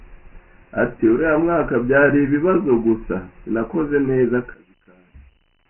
Ati “Uriya mwaka byari ibibazo gusa, sinakoze neza akazi kanjye.